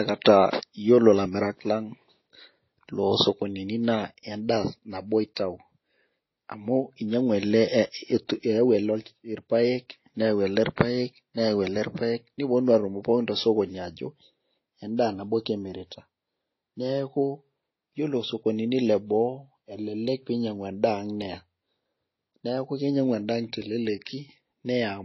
tenakata aa iyiolo ilamirak lang' loo sokonini naa edaa nabo itau, amu kinyiang'u ele eyau ele, irpaek neyau ele irpaek, neyau ele irpaek nipuonunu adol pooki tosokoni aajo, edaa nabo kimirita. neeku iyiolo sokonini le. Boo elelek pee inyiang'u edaa yiang neya. neeku kinyiang'u edaa teleleki neyau